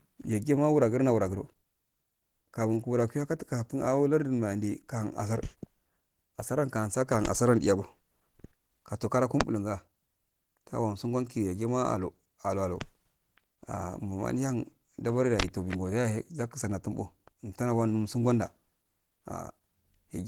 yagima wura gumna wura wurugro kabuu kubura kuya katka ahum larda nahun di e kahan ajar asarka nsakahan diyango kato karagun diyango kato karagum mbtuga tawa yakima ala alualo ah moma ndihan dabarida yita bimboyahe zaktanatum-o intawan sumbon da sh